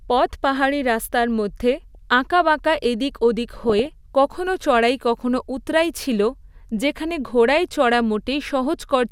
পথ পাহাড়ি রাস্তার মধ্যে, আঁকা বাঁকা এদিক ওদিক হয়ে, কখনো চড়াই কখনো উৎরাই ছিল, যেখানে ঘোড়ায় চড়া মোটেই সহজকর